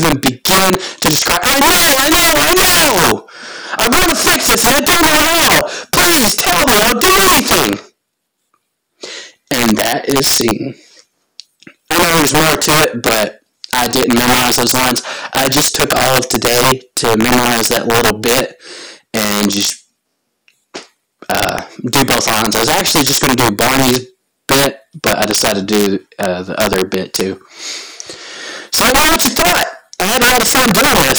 begin to describe. I know, I know, I know. I want to fix this and I don't know how. Please tell me, I'll do anything. And that is scene. I know there's more to it, but I didn't memorize those lines. I just took all of today to memorize that little bit and just uh, do both lines. I was actually just going to do Barney's bit, but I decided to do uh, the other bit too. So let me know what you thought. I had a lot of fun doing this.